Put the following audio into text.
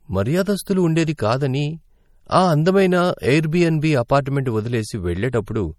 మర్యాదస్తులు ఉండేది కాదని ఆ అందమైన ఎయిర్బిఎన్బి అపార్ట్మెంట్ వదిలేసి వెళ్ళేటప్పుడు